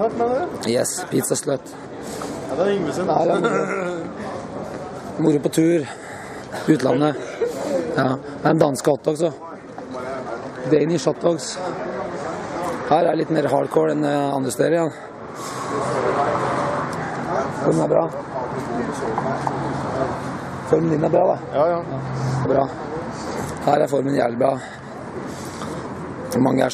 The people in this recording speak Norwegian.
mener du? Yes. pizza Pizzaslut. Ja, det er Yngve sin. Ja, moro. moro på tur. Utlandet. Ja. Det er en danske hotdog, så. Danish hotdogs. Her er litt mer hardcore enn eh, andre steder. igjen Formen er bra. Formen din er bra, da. Ja, ja. er bra. Her er formen jævlig bra. Mange er